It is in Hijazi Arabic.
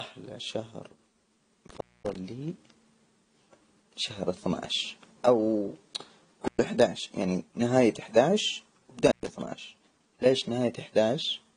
أحلى شهر لي. شهر اثنى عشر أو احدى عشر يعني نهاية احدى عشر، بداية اثنى عشر ليش؟ نهاية احدى عشر؟